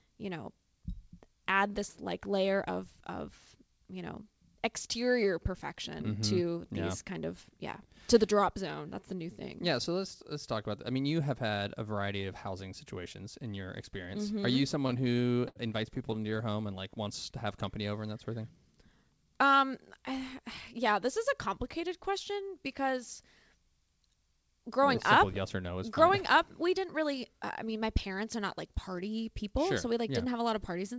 you know, add this like layer of of you know exterior perfection mm-hmm. to these yeah. kind of yeah to the drop zone. That's the new thing. Yeah. So let's let's talk about. That. I mean, you have had a variety of housing situations in your experience. Mm-hmm. Are you someone who invites people into your home and like wants to have company over and that sort of thing? Um. Yeah. This is a complicated question because growing up yes or no is growing fine. up we didn't really uh, i mean my parents are not like party people sure, so we like yeah. didn't have a lot of parties and